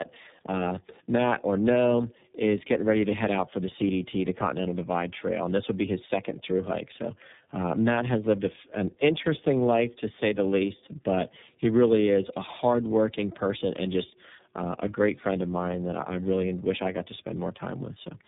uh, Matt or Gnome is getting ready to head out for the CDT, the Continental Divide Trail, and this will be his second through hike. So uh, Matt has lived an interesting life to say the least, but he really is a hardworking person and just uh, a great friend of mine that I really wish I got to spend more time with. So